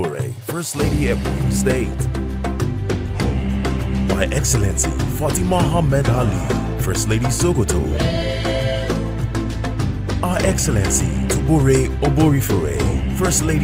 First Lady Ebonyi State Our Excellency Fatima Hamed Ali First Lady Sokoto Excellency Tobore Oborevwori, First Lady